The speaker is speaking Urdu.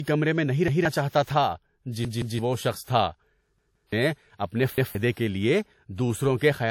کمرے میں نہیں رہنا چاہتا تھا جس میں وہ شخص تھا جس نے اپنے فائدے کے لیے دوسروں کے